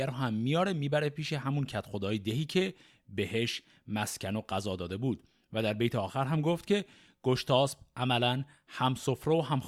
رو هم میاره میبره پیش همون کت خدای دهی که بهش مسکن و غذا داده بود و در بیت آخر هم گفت که گشتاسب عملا هم سفره و هم